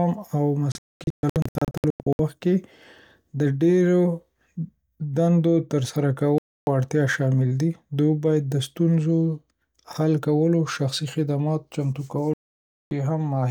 او مسلکي چلند ساتلو په وخت کې د ډیری دندو ترسره کولو وړتیا شامل دي. دوی باید د ستونزو حل کولو او شخصي خدماتو چمتو کولو کې هم ماهر